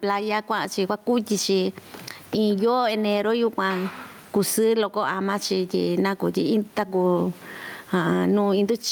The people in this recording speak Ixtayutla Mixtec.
playa kua'an‑chi kuakutyi‑chi iin yoo enero yukuan kusɨɨ loko ama‑chi tyi naku tyi ind takuu nu inducha